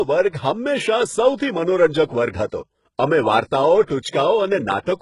વર્ગ હંમેશાં સૌથી મનોરંજક વર્ગ હતો. અમે વાર્તાઓ, ટુચકાઓ અને નાટકો